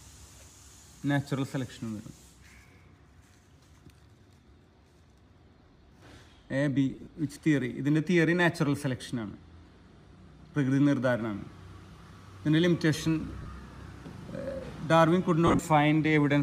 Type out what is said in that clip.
natural selection വരും A B which theory ഇതിൻ്റെ theory natural സെലക്ഷനാണ് പ്രകൃതി നിർദ്ധാരണമാണ് ഇതിൻ്റെ limitation Darwin could not find evidence